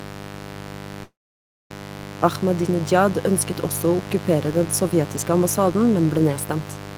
Ahmadinejad ønsket også å okkupere den sovjetiske ambassaden, men ble nedstemt.